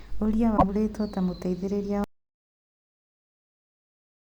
ũrĩa wamũrĩtwo ta mũteithĩrĩria